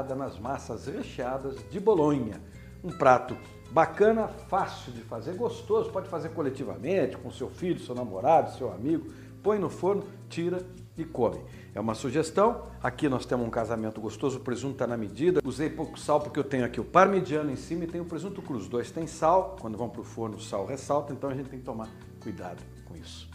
nas massas recheadas de Bolonha. Um prato bacana, fácil de fazer, gostoso, pode fazer coletivamente, com seu filho, seu namorado, seu amigo. Põe no forno, tira e come. É uma sugestão. Aqui nós temos um casamento gostoso, o presunto está na medida. Usei pouco sal porque eu tenho aqui o parmigiano em cima e tenho o presunto cruz. Os dois têm sal, quando vão para o forno o sal ressalta, então a gente tem que tomar cuidado com isso.